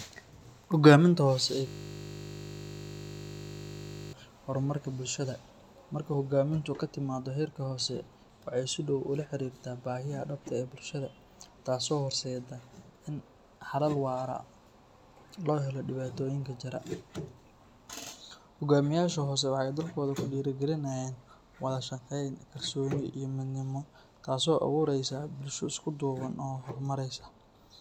Hogaminta hose ee hormarka bulshaada marku u hogaminta katimiid her sare, tas oo horseda hogamiyasha hose oo tusinaya kalsoni,